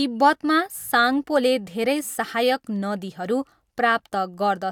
तिब्बतमा, साङ्पोले धेरै सहायक नदीहरू प्राप्त गर्दछ।